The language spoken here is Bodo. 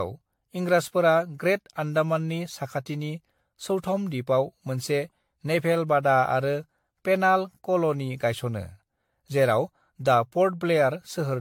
इंराजफोरा ग्रेट आन्डामाननि साखाथिनि चैथम दिपआव मोनसे नेभेल बादा आरो पेनाल कल'नि गायस'नो, जेराव दा प'र्ट ब्लेयार सोहोर